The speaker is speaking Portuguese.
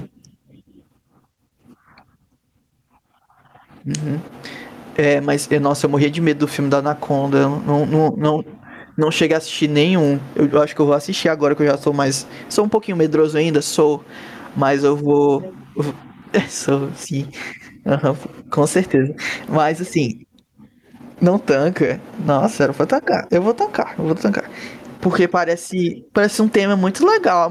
É, mas, eu- nossa, eu morria de medo do filme da Anaconda. Eu não, não, não, não cheguei a assistir nenhum. Eu, eu acho que eu vou assistir agora que eu já sou mais. Sou um pouquinho medroso ainda, sou. Mas eu vou. eu vou- sou, sim. Aham, com certeza. Mas assim, Não tanca. Nossa, era pra tancar. Eu vou tancar, eu vou tancar. Porque parece, parece um tema muito legal,